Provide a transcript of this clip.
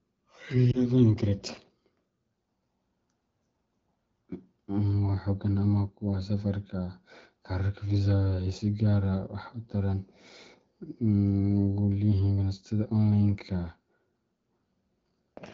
bangiyeed oo xooggan ama kuwa safarka ah. Kaararka Visagaga waxay si gaar ah waxtar ugu leeyihiin ganacsatada onlineka.